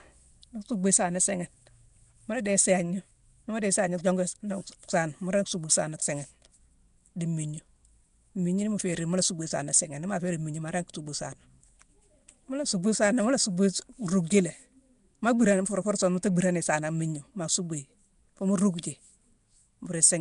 Mu suuckbu isaana isiighine: mu la déye saygna, ni mu déye saygna, yongu-gnoju-saana-mu ringi suuckbu saana siighine dii mmiigna. Mmiigna ni mu féérine, mu la suuckbu isaana siighine. Ni ma féérine mmiigna ma ringi suuckbu saana. mu la suuckbu saana-mu la suuckbu-ruugji lé. Ma bhiira-fur fur song mu tu bhiirane ni isaana an miigna, ma suuckbu yi. Foo mu ruugji, mburu isiighine.